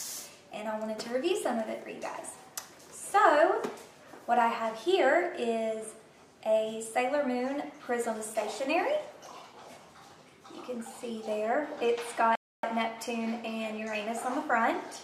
and I wanted to review some of it for you guys. So what I have here is a Sailor Moon Prism Stationery. You can see there, it's got Neptune and Uranus on the front.